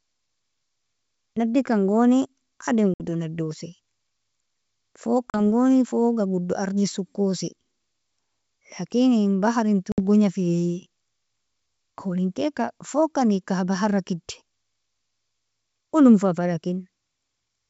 nadikan goni adam godo nadosi, fogkangoni foga godo irdel sokosi, lanik in baharintol gonjafie awalinkelka fogkan ika ha bahara kedd olom fa falakin